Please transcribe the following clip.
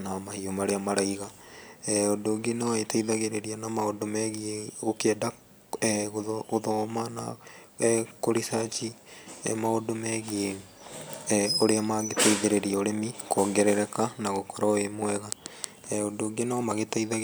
kana mahiũ marĩa maraiga ũndũ ũngĩ noĩiteithagĩrĩria megiĩ gũkĩenda gũthoma na kũricanji maũndũ megiĩ ũrĩa mangĩteithĩrĩria ũrĩmi kuongerereka na gũkorwo wĩ mwega. Ũndũ ũngĩ nomagĩteithagĩrĩria